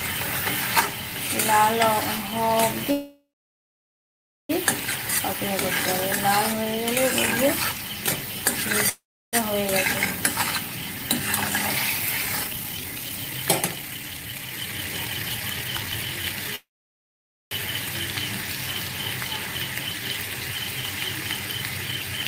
লাল হওয়া অবধি অপেক্ষা করতে হবে লাল হয়ে গেলে বুঝবে চিনিটা হয়ে গেছে